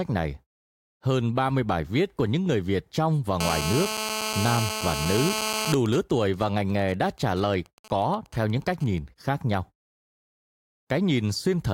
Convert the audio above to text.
này. Hơn 30 bài viết của những người Việt trong và ngoài nước, nam và nữ, đủ lứa tuổi và ngành nghề đã trả lời có theo những cách nhìn khác nhau. Cái nhìn xuyên thời